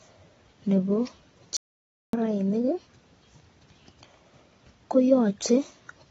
nebo chemungarainik koyochei